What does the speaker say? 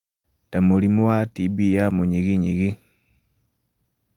ta mũrimũ wa TB ya mũnyiginyigi